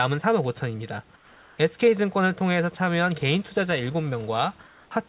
남은 3억 5천입니다. SK증권을 통해서 참여한 개인 투자자 7명과